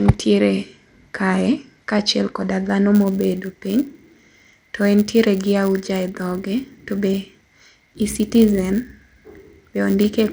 nitiere kae, kaachiel koda dhano mobedo piny to entiere gi auja e dhoge. eCitizen be ondiki e